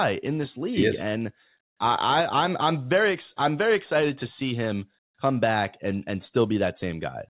in this league. And I, I, I'm I'm very I'm very excited to see him come back and and still be that same guy.